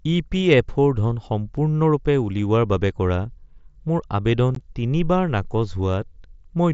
ই.পি.এফ.অ’.ৰ ধন সম্পূৰ্ণৰূপে উলিওৱাৰ বাবে কৰা মোৰ আৱেদন তিনিবাৰ নাকচ হোৱাত মই